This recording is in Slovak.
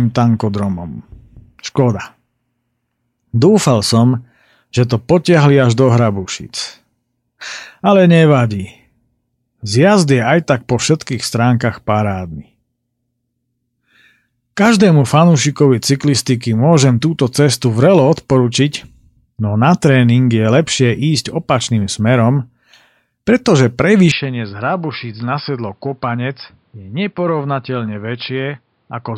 tankodromom. Škoda. Dúfal som, že to potiahli až do Hrabušic. Ale nevadí. Zjazd je aj tak po všetkých stránkach parádny. Každému fanúšikovi cyklistiky môžem túto cestu vrelo odporučiť, no na tréning je lepšie ísť opačným smerom, pretože prevýšenie z Hrabušic na sedlo Kopanec je neporovnateľne väčšie ako